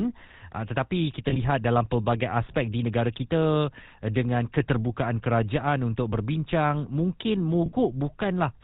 uh, tetapi kita lihat dalam pelbagai aspek di negara kita uh, dengan keterbukaan kerajaan untuk berbincang mungkin mogok bukanlah